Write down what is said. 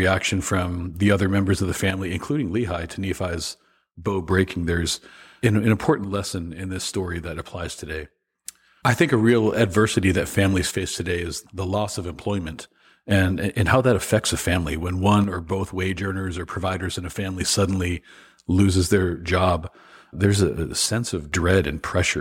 reaction from the other members of the family, including Lehi, to Nephi's bow breaking, there's an, an important lesson in this story that applies today. I think a real adversity that families face today is the loss of employment and, and how that affects a family when one or both wage earners or providers in a family suddenly loses their job. There's a sense of dread and pressure,